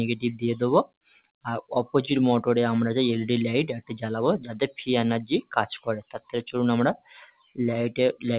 negative দিয়ে দেবো আর opposite মোটরে আমরা যে এলইডি লাইট একটা জ্বালাবো যাতে ফ্রি এনার্জি কাজ করে তার থেকে চলুন আমরা লাইটে